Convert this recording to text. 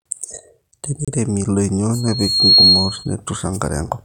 teneiremi ildoinyo nepiki nkumot neturr enkare enkop